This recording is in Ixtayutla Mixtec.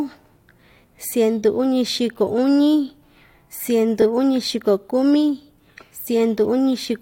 siendu uñixiko uñi, siendu uñixiko kumi, siendu uñixiko